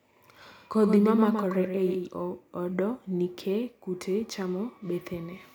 kodhi mamakore eiy opdo nikeh kute chamo bethene.